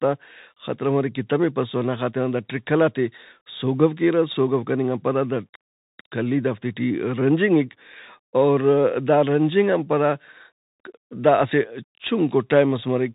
آ خطرہ مریک کہ تمِّپس او ہنّا خاطران دا ٹرکلات ئے سوگو کیرہ۔ سوگو کننگ ان پد ہرا کھلی دافتے ٹی رنجنگِک اور دا رنجِنگ ان پدا دا اسہ چُھنکو ٹیم ئس مریک